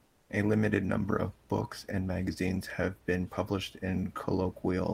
A limited number of books and magazines have been published in colloquial